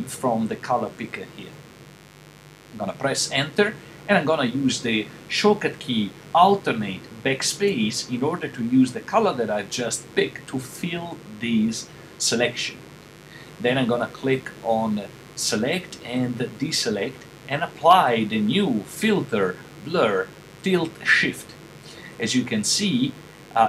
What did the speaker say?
from the color picker here. I'm going to press enter and I'm gonna use the shortcut key alternate backspace in order to use the color that I've just picked to fill this selection. Then I'm gonna click on select and deselect and apply the new filter blur tilt shift. As you can see, uh,